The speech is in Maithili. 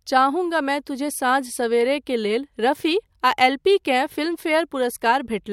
चाहूँगा मैं तुझे साँझ सवेरेक लेल रफी आ एल पी केँ फिल्मफेयर पुरस्कार